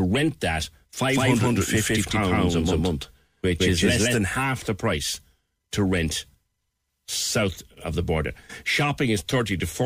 rent that £550 a month, which is less than half the price to rent south of the border. Shopping is 30 to